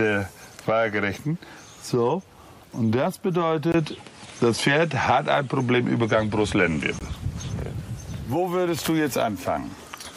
der waagerechten. So. Und das bedeutet, das Pferd hat ein Problem Übergang Brust-Lendenwirbel. Wo würdest du jetzt anfangen?